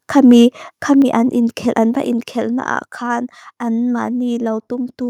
kami, kami an in kél, an va in kél na akan, an ma ni lau tùm